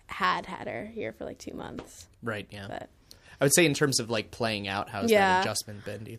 had had her here for like two months. Right. Yeah. But, I would say in terms of like playing out, how's yeah. that adjustment been? Do you